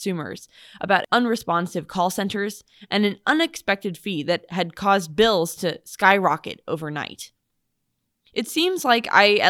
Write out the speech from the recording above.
consumers about unresponsive call centers and an unexpected fee that had caused bills to skyrocket overnight. It seems like I at